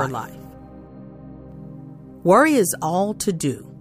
life. Worry is all to do